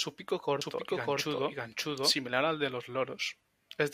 Su pico corto y ganchudo, similar al de los loros, es de